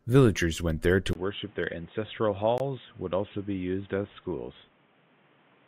Villagers went there to worship their ancestral halls would also be used as schools.